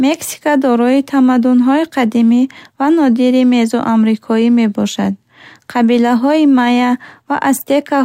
Мексика дорои тамаддунҳои қадимӣ ва нодири мезоамрикоӣ мебошад. Қабилаҳои майя ва астекаҳо